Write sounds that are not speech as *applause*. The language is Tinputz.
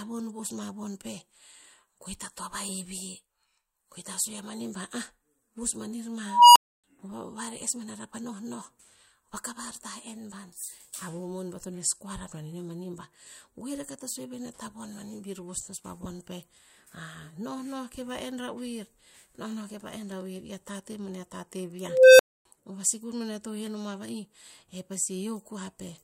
tavon vos ma von peh, gue ta toa vaheve, gue ta sue a manih ba, ah, vos ban er ma, vare es banara pa nohnoh, vakavar tah en ban. Avu mon peo to nes koara anenio manih bah, goe rakah ta sue va'in a tavon bir vos nos pa von peh. *hesitation* nohnoh ke va'en ra'oer, nohnoh ke va'en ra'oer, i a tate boneh atate veah. O vasikur boneh to henomoa va'ih, e pasi he o koa peh,